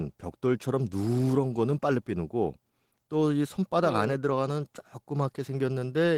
벽돌처럼 누런 거는 빨래비누고 또 이 손바닥 안에 네. 들어가는 조그맣게 생겼는데